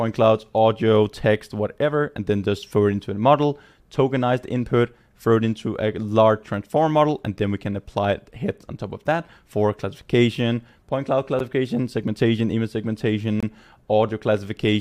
point clouds, audio, text, whatever, and then just throw it into a model, tokenize the input, throw it into a large transform model, and then we can apply heads on top of that for classification, point cloud classification, segmentation, image segmentation, audio classification,